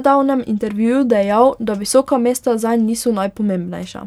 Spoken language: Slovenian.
nedavnem intervjuju dejal, da visoka mesta zanj niso najpomembnejša.